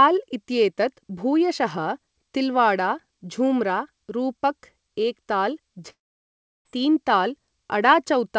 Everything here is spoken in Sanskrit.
इत्येतत् भूयशः तिल्वाडा, झूम्रा, रूपक्, एक्ताल्, तीन्ताल्, अडाचौताल्